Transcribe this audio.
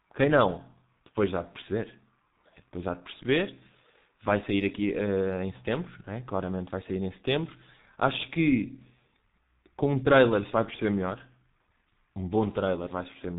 quem não, depois há de perceber. Depois há de perceber. Vai sair aqui uh, em setembro, né? claramente vai sair em setembro. Acho que com um trailer se vai perceber melhor. Um bom trailer vai se perceber